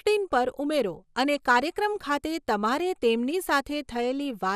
પર ઉમેરો અને કાર્યક્રમ ખાતે તમારે તેમની સાથે થયેલી